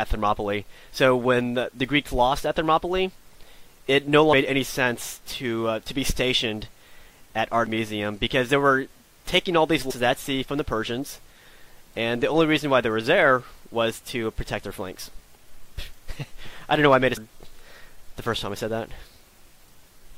at Thermopylae. So when the, the Greeks lost at Thermopylae, it no longer made any sense to uh, to be stationed at Artemisium because they were taking all these losses at sea from the Persians, and the only reason why they were there was to protect their flanks. I don't know why I made it hard the first time I said that.